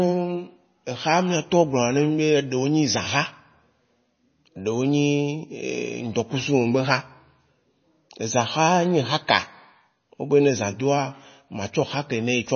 exa. Mia tɔwo gblɔ̃na na mi be, eɖewo nyi zãxa, ɖewo nyi ŋdɔkusu mɛ be xa. Ezã xa ye nyi exa ka, o be ne zã doa. ma tsɔ exa ke ne tsɔ